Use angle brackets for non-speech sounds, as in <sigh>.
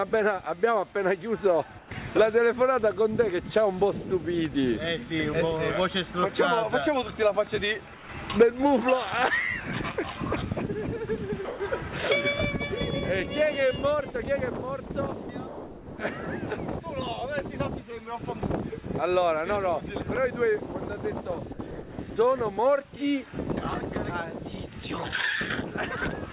appena, abbiamo appena chiuso la telefonata con te che ci ha un po' stupiti. Eh sì, un eh po' eh sì. voce strocciata. Facciamo, facciamo tutti la faccia di... Del muflo. <laughs> E eh, chi è che è morto? Chi è che è morto? Io. Ma tu no, eh, ti sa sembra affanculo. Allora, no, no, però i due quando ha detto sono morti a ah, tizio.